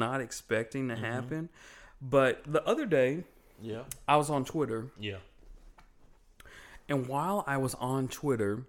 not expecting to mm-hmm. happen. Mm-hmm. But the other day, yeah, I was on Twitter. Yeah. And while I was on Twitter,